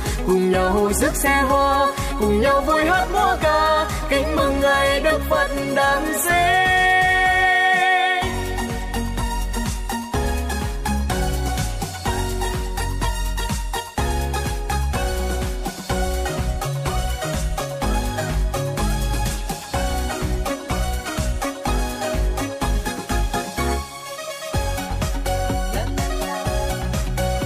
cùng nhau rước xe hoa cùng nhau vui hát múa ca kính mừng ngày đức phật đang sinh